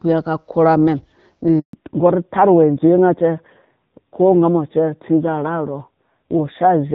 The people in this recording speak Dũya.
nga ka korha mɛn gɔr tarh uwe dzowe nga cɛ ko nga mɔ cɛ tsi zi rharhɔ wosha ag azhe